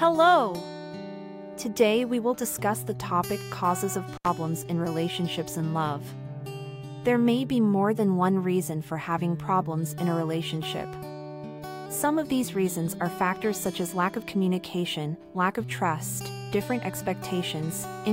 Hello! Today we will discuss the topic causes of problems in relationships and love. There may be more than one reason for having problems in a relationship. Some of these reasons are factors such as lack of communication, lack of trust, different expectations,